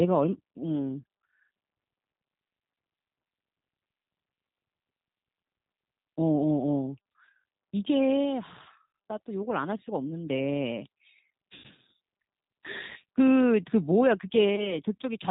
내가 얼, 음, 어, 어, 어. 이게, 나 또 욕을 안 할 수가 없는데. 그, 그 뭐야, 그게 저쪽이,